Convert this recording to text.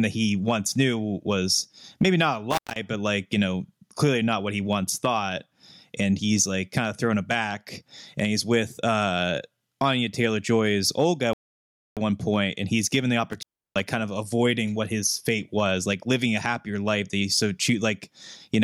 that he once knew was maybe not a but like you know clearly not what he once thought. And he's like kind of thrown aback, and he's with uh, Anya Taylor Joy's Olga at one point, and he's given the opportunity kind of avoiding what his fate was, like living a happier life. That he's so choose, like you